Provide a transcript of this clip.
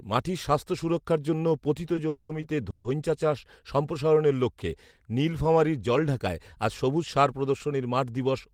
মাটির স্বাস্থ্য সুরক্ষার জন্য পতিত জমিতে ধৈঞ্চা চাষ সম্প্রসারণের লক্ষ্যে নীলফামারীর জলঢাকায় আজ সবুজ সার প্রদর্শনীর মাঠ দিবস